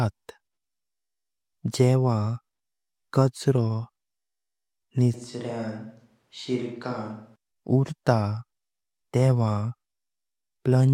जेव्हा काजरो निघ्र्यान सरकारान उरता तेव्हा